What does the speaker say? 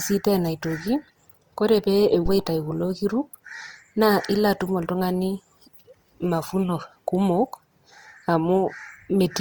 sii tena aitoki, ore pee ewoi aitayu kulo kurruk, naa ilo atum oltung'ani mavuno kumok, amu metii